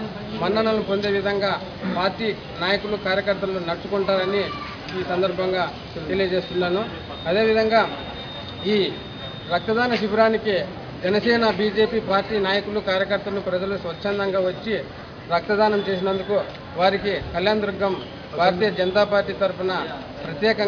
మన్ననలు పొందే విధంగా పార్టీ నాయకులు కార్యకర్తలు నడుచుకుంటారని ఈ సందర్భంగా తెలియజేస్తున్నాను అదేవిధంగా ఈ రక్తదాన శిబిరానికి జనసేన బీజేపీ పార్టీ నాయకులు కార్యకర్తలు ప్రజలు స్వచ్ఛందంగా వచ్చి రక్తదానం చేసినందుకు వారికి కళ్యాణ్ దుర్గం భారతీయ జనతా పార్టీ తరఫున ప్రత్యేకంగా